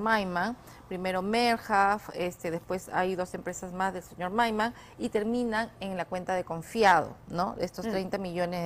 Maiman, primero Merhaf, este, después hay dos empresas más del señor Maiman y terminan en la cuenta de confiado, ¿no? Estos 30 mm. millones